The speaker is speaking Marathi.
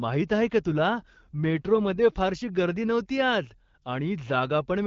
माहीत आहे का तुला, मेट्रोमध्ये फारशी गर्दी नव्हती आज आणि जागा पण